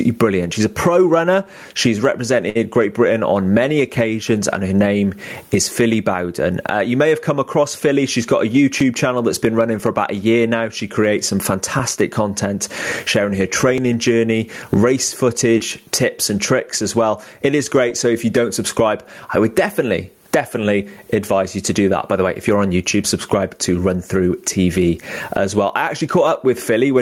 brilliant. She's a pro runner. She's represented Great Britain on many occasions and her name is Phily Bowden. Uh, you may have come across Phily. She's got a YouTube channel that's been running for about a year now. She creates some fantastic content, sharing her training journey, race footage, tips, and tricks as well. It is great. So if you don't subscribe, I would definitely, definitely advise you to do that. By the way, if you're on YouTube, subscribe to Run Through TV as well. I actually caught up with Phily when